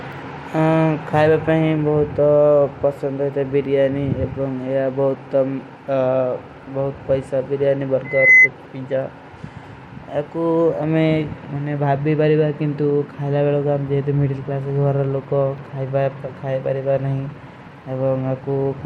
କହଯଵା ପହୀଂ ବହୁତ ପସଂଦ ହୋତେ ବିରିଯାନୀ ଏବଂ ଯା ବହୁତ ପୈସା ବିରିଯାନୀ, ବର୍ଗର, କୁଛ ପୀଜା। ଅକୂ ହମେଂ ମନେ ଭାବ ଭୀ ବାରୀ ବାରୀ କିଂଟୂ ଖାଈଲା ବେଡୋ ଗାମ ଜେଏ ତୋ ମିଡିଲ କ୍ଲାସ ହୋର ଲୋକୋ ଖାଈ ବାରୀ ବାରୀ ବାରୀ ନହୀଂ। ଏବଂ ଅକୂ